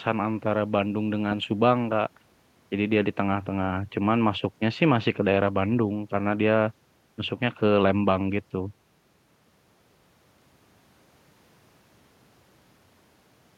antara Bandung dengan Subang, Kak. Jadi dia di tengah-tengah. Cuman masuknya sih masih ke daerah Bandung karena dia masuknya ke Lembang gitu.